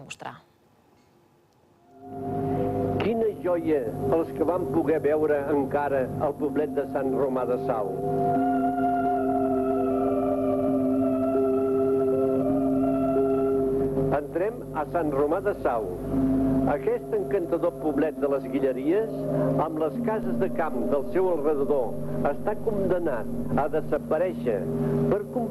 mostrar joia els que van poder veure encara el poblet de Sant Romà de Sau. Entrem a Sant Romà de Sau. Aquest encantador poblet de les Guilleries, amb les cases de camp del seu alrededor, està condemnat a desaparèixer per